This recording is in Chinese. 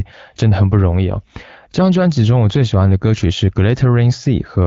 真的很不容易哦。这张专辑中我最喜欢的歌曲是《Glittering Sea》和